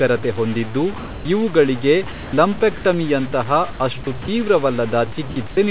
ಭೀಕರತೆ ಹೊಂದಿದ್ದು ಇವುಗಳಿಗೆ ಲಂಪೆಕ್ಟಮಿಯಂತಹ ಅಷ್ಟು ತೀವ್ರವಲ್ಲದ, ಚಿಕಿತ್ಸೆ